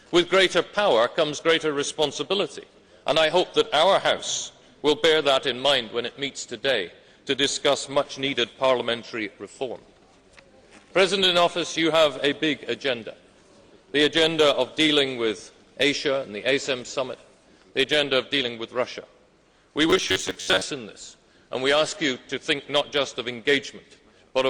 With greater power comes greater responsibility and I hope that our House will bear that in mind when it meets today to discuss much needed parliamentary reform. President in office, you have a big agenda the agenda of dealing with Asia and the ASEM summit, the agenda of dealing with Russia. We wish you success in this, and we ask you to think not just of engagement, but